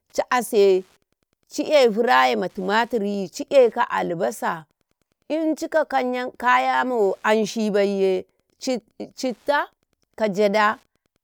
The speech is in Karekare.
ci ase cie fiyin matima tiryi cie ka albasa incika kauyan kaya ma anshibaiye citta ka gyaɗa